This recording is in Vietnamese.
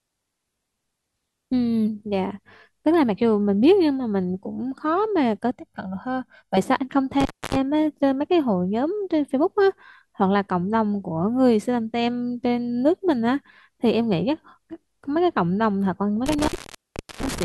Ừ, dạ. Tức là mặc dù mình biết nhưng mà mình cũng khó mà có tiếp cận được hơn. Vậy sao anh không tham gia mấy, trên mấy cái hội nhóm trên Facebook á hoặc là cộng đồng của người Sri Lanka tem trên nước mình á thì em nghĩ các, các mấy cái cộng đồng hoặc là mấy sẽ